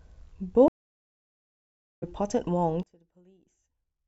both reported Wong to the police